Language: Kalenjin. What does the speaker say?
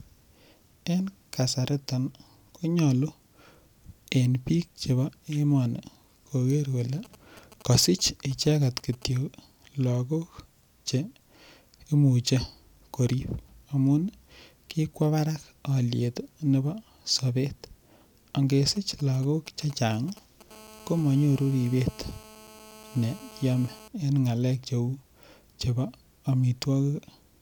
en kasariton konyolu en biik chebo emoni koker kole kasich icheget kityo lakok che imuche korip amu kikwo barak oliet nebo sobet angesich lakok chechang' komanyoru ribet ne yome eng' ng'alek cheu chebo omitwokik